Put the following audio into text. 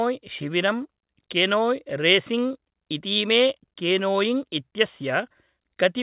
शिविरम्, canoe racing इतीमे canoeing इत्यस्य